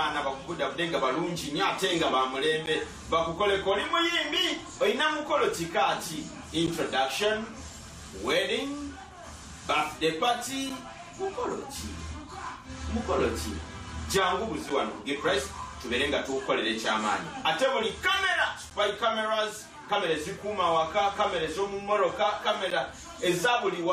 abaana bakukudde budde nga balungi nyo ate nga bamulembe bakukoleka oli muyimbi olina mukolo kikaaki introduction wedding birthday party mukolo ki mukolo ki jangu buzi wano ge christ tubere nga tukolera ekyamaanyi ate buli kamera spy cameras kamera ezikuuma waka kamera ezomumoroka kamera eza buli